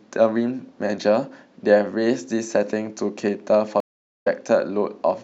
interim measure they have raised this setting to cater for projected load of